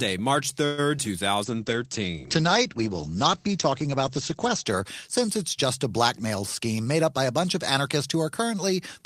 March 3rd, 2013. Tonight, we will not be talking about the sequester, since it's just a blackmail scheme made up by a bunch of anarchists who are currently